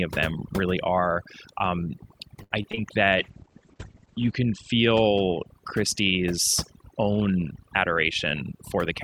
of them really are. Um, I think that you can feel Christie's own adoration for the